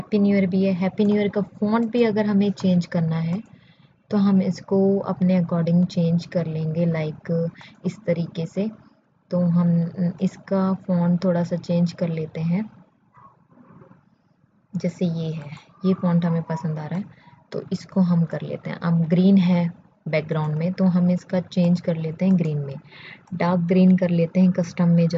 happy new year भी है happy new year का फ़ॉन्ट भी अगर हमें चेंज करना है तो हम इसको अपने अकॉर्डिंग चेंज कर लेंगे लाइक इस तरीके से तो हम इसका फ़ॉन्ट थोड़ा सा चेंज कर लेते हैं जैसे ये है ये फ़ॉन्ट हमें पसंद आ रहा है तो इसको हम कर लेते हैं अब ग्रीन है बैकग्राउंड में तो हम इसका चेंज कर लेते हैं ग्रीन में डार्क ग्रीन कर लेते हैं कस्टम में